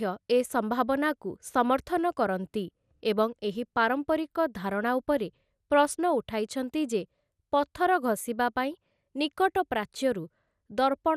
ଏ ସମ୍ଭାବନାକୁ ସମର୍ଥନ କରନ୍ତି ଏବଂ ଏହି ପାରମ୍ପରିକ ଧାରଣା ଉପରେ ପ୍ରଶ୍ନ ଉଠାଇଛନ୍ତି, ଯେ ପଥର ଘଷିବା ପାଇଁ ନିକଟ ପ୍ରାଚ୍ୟରୁ